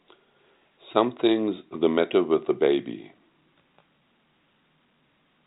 Something's the matter with the baby!